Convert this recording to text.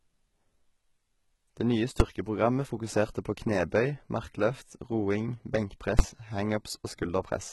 Det nye styrkeprogrammet fokuserte på knebøy, markløft, roing, benkpress, hang ups og skulderpress.